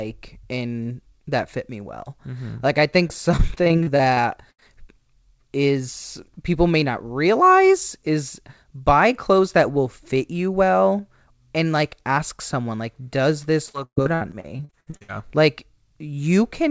like in that fit me well. Mm-hmm. Like I think something that is people may not realize is buy clothes that will fit you well and like ask someone like does this look good on me? Yeah. Like you can